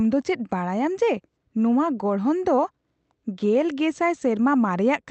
ᱪᱮᱫ ᱵᱟᱰᱟᱭᱟᱢ ᱡᱮ, ᱱᱚᱶᱟ ᱜᱚᱲᱦᱚᱱ ᱫᱚ ᱑᱐᱐᱐᱐ ᱥᱮᱨᱢᱟ ᱢᱟᱨᱮᱭᱟᱜ